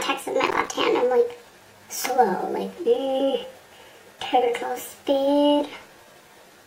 text with my left hand. I'm like slow, like mm, critical speed.